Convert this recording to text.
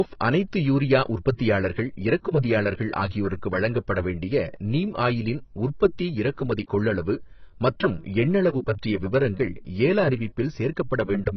off அனைத்து urea உற்பத்தியாளர்கள், இறக்குமதியாளர்கள் ஆகியோருக்கு வழங்கப்பட வேண்டிய நீம் ஆயிலின் உற்பத்தி இறக்குமதி கொள்ளளவு மற்றும் எண்ணளவு பற்றிய விவரங்கள் ஏல அறிவிப்பில் சேர்க்கப்பட வேண்டும்